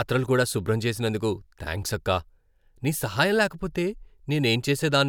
పాత్రలు కూడా శుభ్రం చేసినందుకు థ్యాంక్స్ అక్కా. నీ సహాయం లేకపోతే నేనేం చేసేదాన్నో.